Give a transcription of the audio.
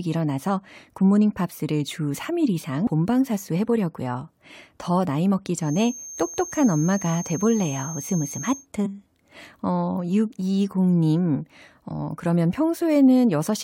일어나서 굿모닝 팝스를 주 3일 이상 본방사수 해보려고요. 더 나이 먹기 전에 똑똑한 엄마가 돼볼래요. 웃음 웃음 하트. 어, 620님, 어, 그러면 평소에는 6시